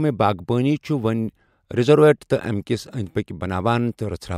باغبٲنی چُھ وونۍ رِیزورٹ تہٕ امِكِس اندۍ پكِۍ بناوان تہٕ رژھران